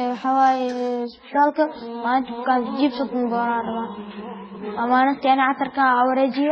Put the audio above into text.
waxawaaye isbitaalka maalintii bukaan jiif soddon doonaa rabaa maalintii ani catarka wareejiya